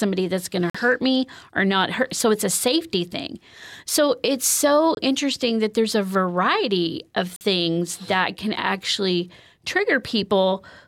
somebody that's going to hurt me or not hurt? So it's a safety thing. So it's so interesting that there's a variety of things that can actually trigger people